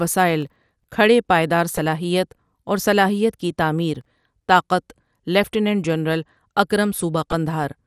وسائل کھڑے پائیدار صلاحیت اور صلاحیت کی تعمیر طاقت لیفٹیننٹ جنرل اکرم صوبہ قندھار،